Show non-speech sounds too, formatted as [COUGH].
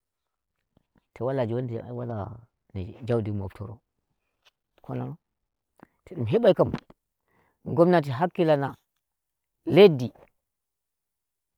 To wai njonden ai [NOISE] wala e jaudi moftoro [NOISE] ko nanon? to dum hebai kam [NOISE] ngomnati hakkila na leddi,